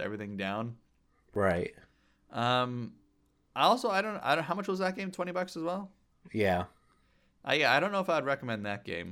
everything down. Right. Um. I also I don't I don't how much was that game? Twenty bucks as well. Yeah. I yeah I don't know if I'd recommend that game